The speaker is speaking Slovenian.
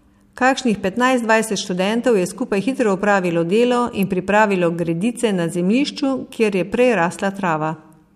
Kakšnih petnajst, dvajset študentov je skupaj hitro opravilo delo in pripravilo gredice na zemljišču, kjer je prej rasla trava.